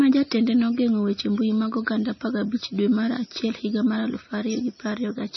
ma jatende nogeng'o weche mbui mag oganda 15 dwe mar achiel higa mar 2021